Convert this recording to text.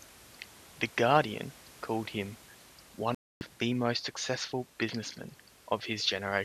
"The Guardian" called him "one the most successful businessmen of his generation".